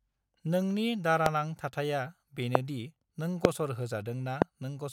नोंनि दारानां थाथाइया बेनो दि नों गसर होजादों ना नों